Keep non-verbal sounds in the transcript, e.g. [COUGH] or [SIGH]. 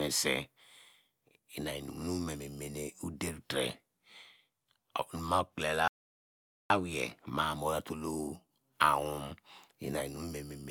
mese ina inum na me memene odee tre okonu mu [HESITATION] ma- a motatol aweme inainum no meme